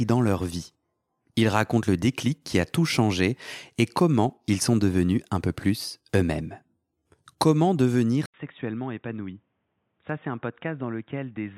dans leur vie. Ils racontent le déclic qui a tout changé et comment ils sont devenus un peu plus eux-mêmes. Comment devenir sexuellement épanoui Ça, c'est un podcast dans lequel des